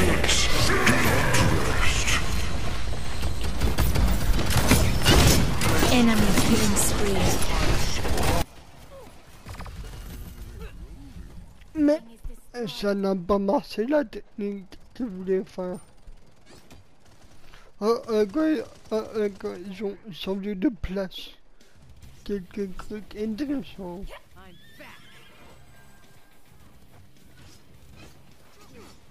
ça n'a pas marché la technique que vous voulez faire. ils ont de place. Quelques trucs